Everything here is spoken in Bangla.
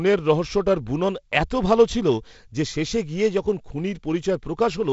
খুনের রহস্যটার বুনন এত ভালো ছিল যে শেষে গিয়ে যখন খুনির পরিচয় প্রকাশ হলো